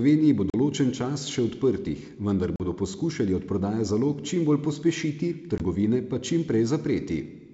Sloveniji bo določen čas še odprtih, vendar bodo poskušali odprodajo zalog čim bolj pospešiti, trgovine pa čim prej zapreti.